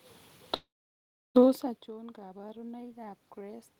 Tos achon kabarunaik ab CREST syndrome